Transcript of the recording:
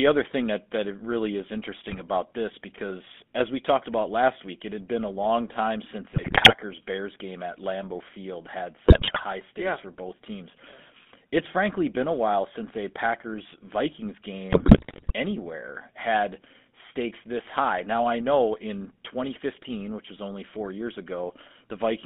the other thing that that really is interesting about this because as we talked about last week, it had been a long time since a Packers Bears game at Lambeau Field had such high stakes yeah. for both teams. It's frankly been a while since a Packers Vikings game anywhere had stakes this high. Now, I know in 2015, which was only four years ago, the Vikings